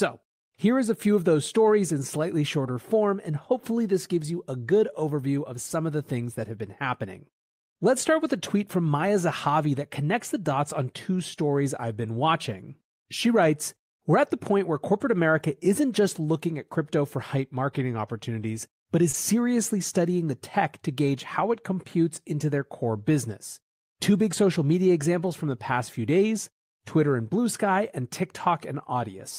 So, here is a few of those stories in slightly shorter form, and hopefully, this gives you a good overview of some of the things that have been happening. Let's start with a tweet from Maya Zehavi that connects the dots on two stories I've been watching. She writes, we're at the point where corporate America isn't just looking at crypto for hype marketing opportunities, but is seriously studying the tech to gauge how it computes into their core business. Two big social media examples from the past few days Twitter and Blue Sky, and TikTok and Audius.